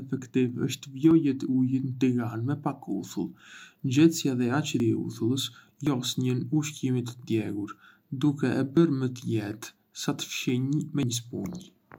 efektive është të vlohet uji në tigan me pak uthull. Nxehtësia dhe acidi i uthullës josënjën ushqimit të djegur, duke e bërë më të lehtë sa të fshinj me një spunjë.